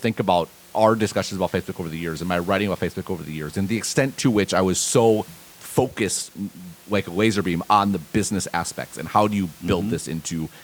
think about our discussions about Facebook over the years and my writing about Facebook over the years and the extent to which I was so focus like a laser beam on the business aspects and how do you build mm-hmm. this into